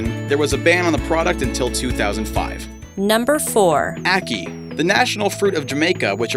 there was a ban on the product until 2005. Number 4. Ackee, the national fruit of Jamaica, which